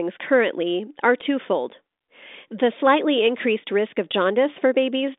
currently are twofold the slightly increased risk of jaundice for babies